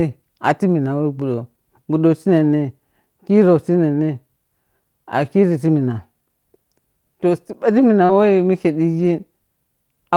ati minna ɓhodom, ɓudo ti nenei kiro ti nenei a kiri te minam a ro sbɓa minam to seb woti mena